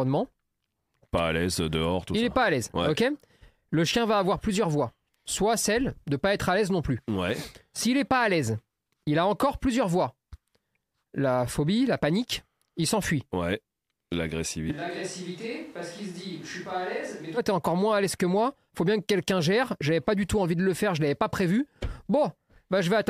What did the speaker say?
Pas à l'aise euh, dehors, tout Il ça. Il n'est pas à l'aise, ok Le chien va avoir plusieurs voies. Soit celle de pas être à l'aise non plus. Ouais. S'il n'est pas à l'aise, il a encore plusieurs voies. La phobie, la panique, il s'enfuit. Ouais. L'agressivité. L'agressivité, parce qu'il se dit, je suis pas à l'aise, mais toi, tu es encore moins à l'aise que moi, faut bien que quelqu'un gère. J'avais pas du tout envie de le faire, je l'avais pas prévu. Bon, bah je vais